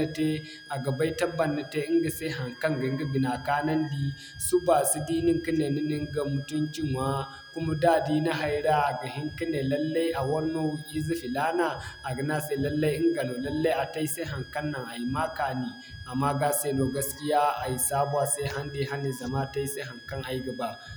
ni te a ga bay tabbat ni te ɲga se haŋkaŋ ga ɲga bina kaanandi, suba a si di nin ka ne ni na ɲga mutunci ɲwaa. Kuma da di ni hayra, a ga hin ka ne lallai a wanno ize filana, a ga ne a se lallai ɲga no lallai a te ay se haŋkaŋ naŋ ay ma kaani a maaga se no gaskiya ay saabu a se handin hane zama a te ay se haŋkaŋ ay ga ba